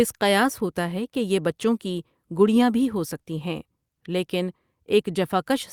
اس قیاس ہوتا ہے کہ یہ بچوں کی گڑیاں بھی ہوسکتی ہیں لیکن ایک جفاکش